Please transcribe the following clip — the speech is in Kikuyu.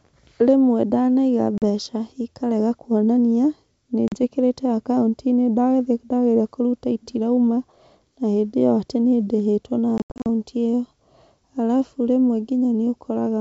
Rĩmwe ndanaiga mbeca ikarega kuonania nĩ njĩkĩrĩte akaunti-inĩ. Ndathiĩ ndageria kũruta itirauma, na hĩndĩ ĩo atĩ nĩndĩhĩtwo na akaunti ĩyo. Arabu rĩmwe nĩũkoraga